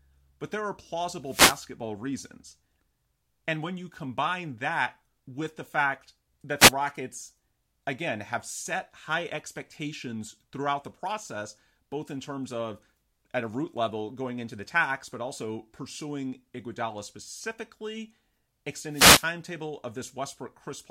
but there are plausible basketball reasons. And when you combine that with the fact that the Rockets, again, have set high expectations throughout the process, both in terms of at a root level going into the tax, but also pursuing Iguodala specifically, extending the timetable of this Westbrook Chris